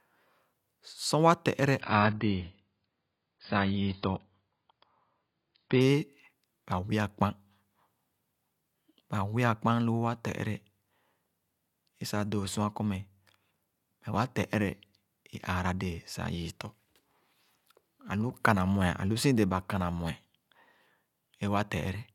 Sor wa tere ãã dẽẽ sa yii tɔ, pẽẽ ba wya kpãn, ba wya kpãn lõõ wa tere sa dõõ suakɔ né wa tere è ãə̃ra dẽẽ ba kànamuè é wa tere.